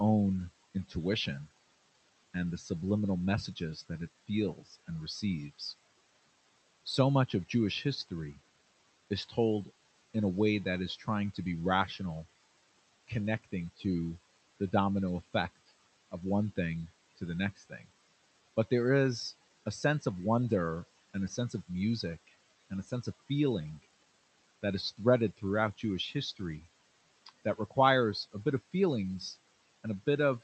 own intuition and the subliminal messages that it feels and receives. So much of Jewish history is told in a way that is trying to be rational, connecting to the domino effect of one thing to the next thing. But there is a sense of wonder and a sense of music and a sense of feeling that is threaded throughout Jewish history that requires a bit of feelings and a bit of